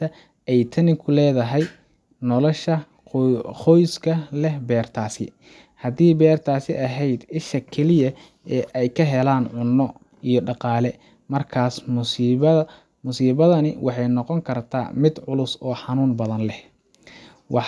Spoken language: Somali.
kalo qoyska hadii beerta ee ehed hasha kali eh ee ka helan cuno musibadani waxee noqon kartaa miid culus,